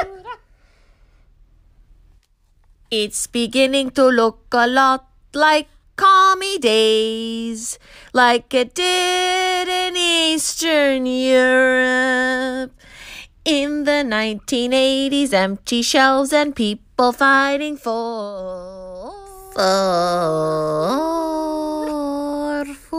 It's beginning to look a lot like commie days, like it did started in Eastern Europe. In the 1980s, empty shelves and people fighting for. For food.